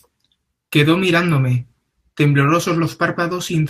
quedó mirándome, temblorosos los párpados y